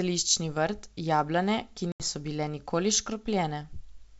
zeliščni vrt, jablane, ki niso bile nikoli škropljene ...